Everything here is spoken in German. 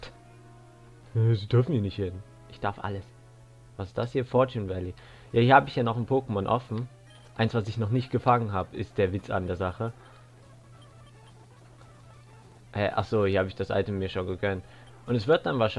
Äh, Sie dürfen hier nicht hin. Ich darf alles. Was ist das hier? Fortune Valley. Ja, hier habe ich ja noch ein Pokémon offen. Eins, was ich noch nicht gefangen habe, ist der Witz an der Sache. Hä, achso, hier habe ich das Item mir schon gegönnt. Und es wird dann